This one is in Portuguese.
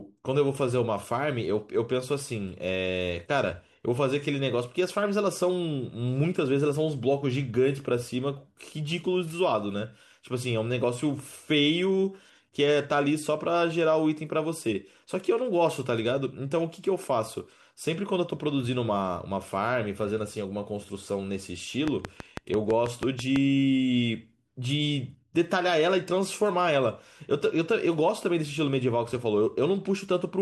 quando eu vou fazer uma farm, eu, eu penso assim, é, cara, eu vou fazer aquele negócio, porque as farms, elas são, muitas vezes, elas são uns blocos gigantes pra cima, ridículos de zoado, né? Tipo assim, é um negócio feio que é, tá ali só pra gerar o item pra você. Só que eu não gosto, tá ligado? Então, o que que eu faço? Sempre quando eu tô produzindo uma, uma farm, fazendo assim, alguma construção nesse estilo, eu gosto de de detalhar ela e transformar ela. Eu, ta- eu, ta- eu gosto também desse estilo medieval que você falou. Eu, eu não puxo tanto pro